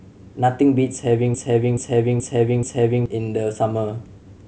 nothing beats having in the summer